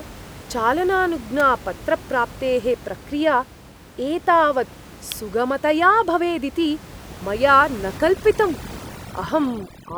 चालनानुज्ञापत्रप्राप्तेः प्रक्रिया एतावत् सुगमतया भवेदिति मया न कल्पितम्, अहं